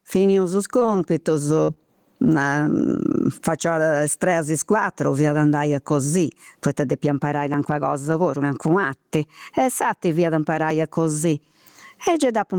finius is compitus faciora a is tres is cuatru fiat andai a cosiri poita depia imparai calincuna cosa puru calincuna arti e s'arti fiat imparai a cosiri, e gei dd'apu